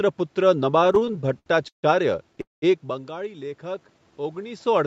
પુત્ર નબારુન ભટ્ટાચાર્ય, એક બંગાળી લેખક, ઓગણીસો